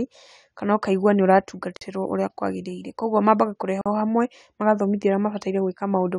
kana ũkaigua nĩ ũratungatĩrwo ũrĩa kwagĩrĩire. Koguo mambaga kũrehwo hamwe magathomithio ũrĩa mabataire gũĩka maũndũ